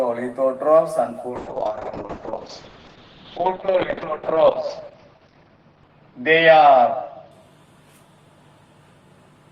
photolithotrophs and photoorganotrophs. Photolithotrophs, they are